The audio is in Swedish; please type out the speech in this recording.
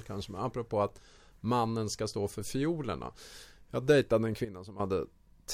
kanske, men apropå att mannen ska stå för fiolerna. Jag dejtade en kvinna som hade